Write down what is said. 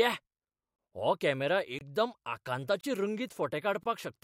श्याss हो कॅमेरा एकदम आकांताचे रंगीत फोटे काडपाक शकता